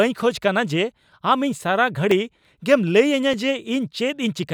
ᱵᱟᱹᱧ ᱠᱷᱚᱡ ᱠᱟᱱᱟ ᱡᱮ ᱟᱢ ᱤᱧ ᱥᱟᱨᱟ ᱜᱷᱟᱹᱲᱤ ᱜᱮᱢ ᱞᱟᱹᱭ ᱟᱹᱧᱟᱹ ᱡᱮ ᱤᱧ ᱪᱮᱫ ᱤᱧ